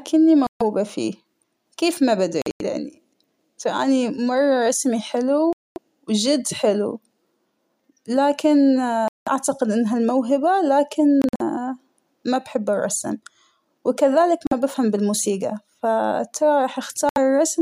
لكنى موهوبة فيه كيف ما بدى يانى ، لانى مرة رسمى حلو بجد حلو، لكن أعتقد أن هاى الموهبة لكن ما بحب الرسم ، وكذلك ما بفهم بالموسيقى ، فاتر راح أختارالرسم